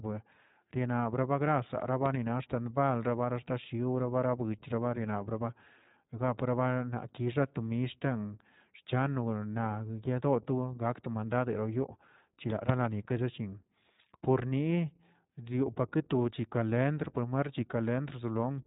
rena babagras rerabenaxtan mba rabara shtashi gora bara bwitch barena brava, ngra paraba kixa tomix xchano to yag yedotu gakto mandade yoo cherarani kazəchi porni chekato kalendr por marchi kalendrz lond